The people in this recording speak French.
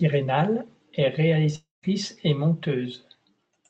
Raynal est réalisatrice et monteuse.